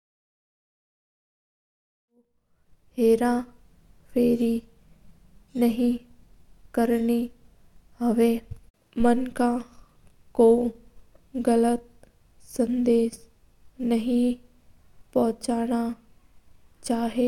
मीडया को हेरे फरी नहीं कर ने चेया और मानका को गलत संदेश नहीं देना चेया।